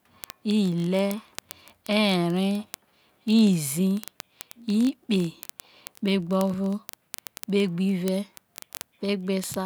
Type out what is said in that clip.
ihre eree izii ikpe kpegbovo kpegbive pegbesa